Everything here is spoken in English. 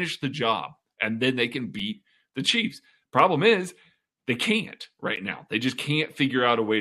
finish the job and then they can beat the Chiefs. Problem is, they can't right now. They just can't figure out a way